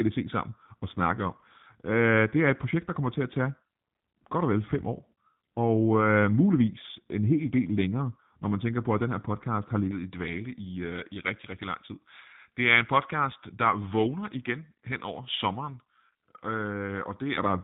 de se sammen og snakke om. Øh, det er et projekt, der kommer til at tage godt og vel fem år, og øh, muligvis en hel del længere, når man tænker på, at den her podcast har ligget i dvale i, øh, i rigtig, rigtig lang tid. Det er en podcast, der vågner igen hen over sommeren, øh, og det er der